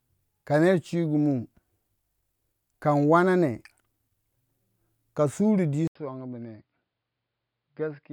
ka neer chwigumu kan wanane ka su bu dwi suwangu bu ne gaskiya